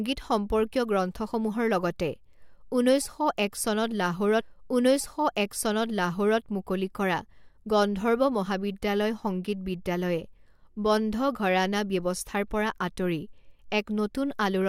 সংগীত সম্পৰ্কীয় গ্ৰন্থসমূহৰ লগতে ঊনৈছ শ এক চনত লাহোৰত মুকলি কৰা গন্ধৰ্ব মহাবিদ্যালয় সংগীত বিদ্যালয়ে বন্ধ ঘৰানা ব্যৱস্থাৰ পৰা আঁতৰি এক নতুন